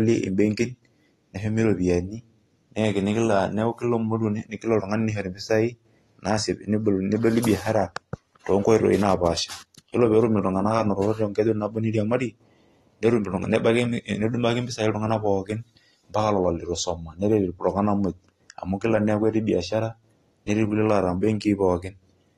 imbenkin, neshumi iropiyiani, neeku kila oltungani nishori impisai neboli biashara tenkoitoi napaasha. Ore peetum oltungani ainototo tengeju nabo neiriemari, nebaiki impisai iltunganak pookin ambaka lelo leitu isuma nerit iltunganak moj amu kila netii biashara, netii kulie loota imbenkin pookin,